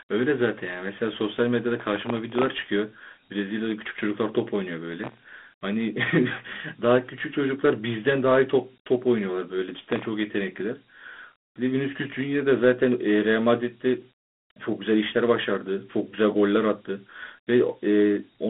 Öyle zaten yani. Mesela sosyal medyada karşıma videolar çıkıyor. Brezilya'da küçük çocuklar top oynuyor böyle. Hani daha küçük çocuklar bizden daha iyi top, top oynuyorlar böyle. Cidden çok yetenekliler. Bir de Vinicius Junior da zaten e, Real Madrid'de çok güzel işler başardı. Çok güzel goller attı. Ve e,